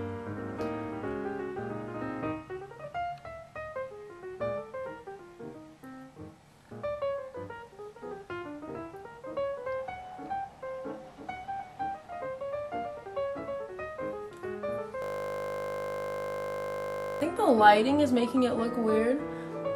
think the lighting is making it look weird,